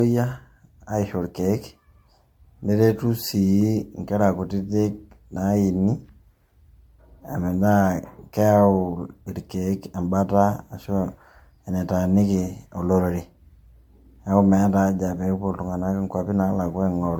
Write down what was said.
aisho irkeek neretu sii nkera kutitik nayuni metaa keyau irkee embata arashu ene taaniki olorere. Neeku meeta haja pee epuo iltung'anak ng'uapi naalakua aing'oru